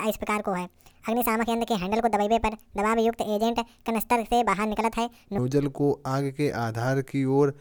इस प्रकार है। अग्निशामक यंत्र के हैंडल को दबाई भर के दबाव युक्त एजेंट कनस्तर से बाहर निकाल आता है। नॉजल को आग के आधार की ओर